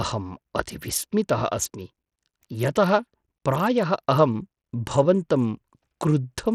अहम् अतिविस्मितः अस्मि यतः प्रायः अहं भवन्तं क्रुद्धं